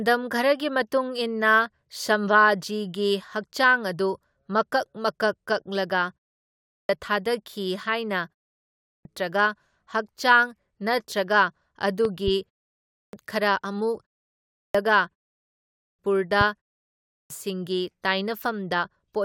ꯄꯥꯎꯗꯝ ꯈꯔꯒꯤ ꯃꯇꯨꯡ ꯏꯟꯅ ꯁꯝꯚꯥꯖꯤꯒꯤ ꯍꯛꯆꯥꯡ ꯑꯗꯨ ꯃꯀꯛ ꯃꯀꯛ ꯀꯛꯂꯒ ꯊꯥꯗꯈꯤ ꯍꯥꯏꯅ ꯅꯠꯇ꯭ꯔꯒ ꯍꯥꯛꯆꯥꯡ ꯅꯠꯇ꯭ꯔꯒ ꯑꯗꯨꯒꯤ ꯈꯔ ꯑꯃꯨꯛ ꯃꯨꯜꯂꯒ ꯇꯨꯂꯥꯄꯨꯔꯗ ꯇꯨꯔꯦꯜꯁꯤꯡꯒꯤ ꯇꯥꯏꯅꯐꯝꯗ